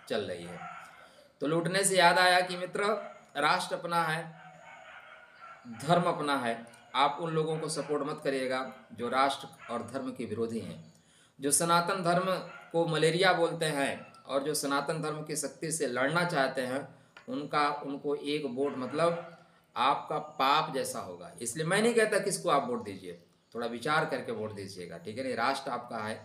चल रही है तो लूटने से याद आया कि मित्र राष्ट्र अपना है धर्म अपना है आप उन लोगों को सपोर्ट मत करिएगा जो राष्ट्र और धर्म के विरोधी हैं जो सनातन धर्म को मलेरिया बोलते हैं और जो सनातन धर्म की शक्ति से लड़ना चाहते हैं उनका उनको एक वोट मतलब आपका पाप जैसा होगा इसलिए मैं नहीं कहता किसको आप वोट दीजिए थोड़ा विचार करके वोट दीजिएगा ठीक है नहीं राष्ट्र आपका है